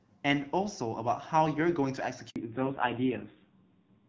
and also about how you're going to execute those ideas